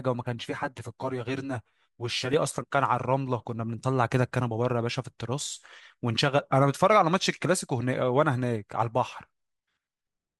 وما كانش في حد في القرية غيرنا والشاليه اصلا كان على الرملة كنا بنطلع كده الكنبة بره يا باشا في التراس ونشغل انا بتفرج على ماتش الكلاسيكو هنا وانا هناك على البحر